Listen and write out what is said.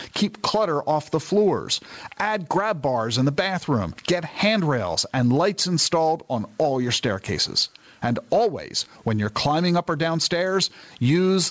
Keep clutter off the floors. Add grab bars in the bathroom. Get handrails and lights installed on all your staircases. And always, when you're climbing up or down stairs, use